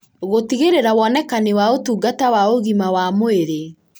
gũtigĩrĩra wonekani wa ũtungata wa ũgima wa mwĩrĩ